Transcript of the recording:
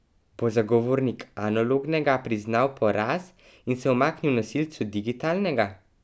Bo zagovornik analognega priznal poraz in se umaknil nosilcu digitalnega?